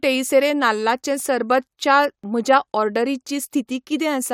Teixeira नाल्लाचें सरबत च्या म्हज्या ऑर्डरीची स्थिती किदें आसा?